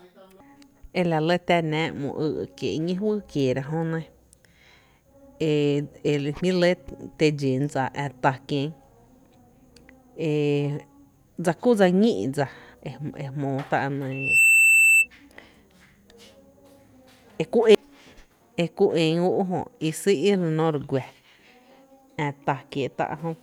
e la lɇ tⱥ nⱥⱥ ‘mo ýý’ kie’ ñi’ fyy kieera jönɇ e la lɇ te dxen dsa ä tá kien e e dsa kú dsa ñíí dsa e jmóó t´pa ‘ e nɇɇ e e ku en úú’ Jö I SÝÝ i re no re guⱥ ää ta kiee’ tá’ jö